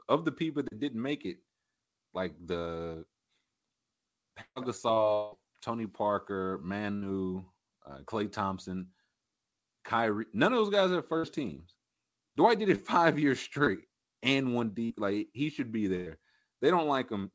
Of the people that didn't make it, like the Pau Gasol, Tony Parker, Manu, uh, Klay Thompson, Kyrie, none of those guys are first teams. Dwight did it five years straight and one deep. Like he should be there. They don't like him.